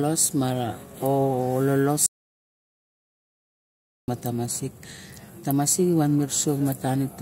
lolos mo ololos taem